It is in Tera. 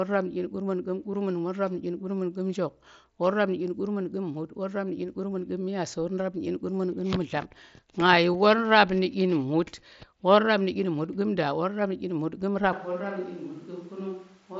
rap nu̱ ɗyin gurmun ƙu̱m kurmun, won rap nu̱ ɗyin gurmun ƙu̱m njong, won rap nu̱ ɗyin gurmun ƙu̱m mut, won rap nu̱ ɗyin gurmun ƙu̱m myaasi, won rap nu̱ ɗyin gurmun ƙu̱m mudlam, nga yi won rap nu̱ ɗyin mut, won rap nu̱ ɗyin mut ƙu̱m da, won rap nu̱ ɗyin mut ƙu̱m rap, won rap nu̱ ɗyin mut ƙu̱m kunung, won